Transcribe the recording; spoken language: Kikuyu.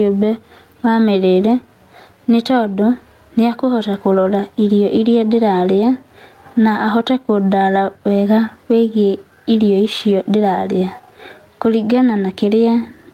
kĩũmbe wa mĩrĩĩre nĩ tondũ nĩ ekũhota kũrora irio irĩa ndĩrarĩa na ahote kũndara wega wĩgiĩ irio icio ndĩrarĩa. Kũringana na kĩrĩa